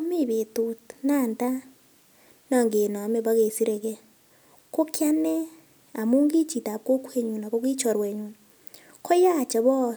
komi betut natai nongenome ibogesiregei, ko kianee amun kichitab kokwenyun kokichorwenyun koyach